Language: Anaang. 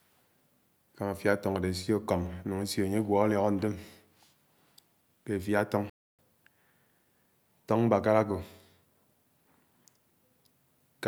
èkámá àfia àfóng adé esió àkọ́m. èsio ánye agwó àliohò átoōm atoñg mbákárá akó